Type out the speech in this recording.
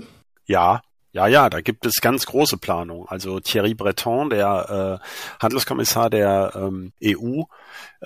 Ja, ja, ja, da gibt es ganz große Planungen. Also Thierry Breton, der äh, Handelskommissar der ähm, EU,